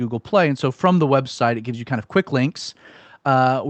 Google Play. And so from the website, it gives you kind of quick links uh, where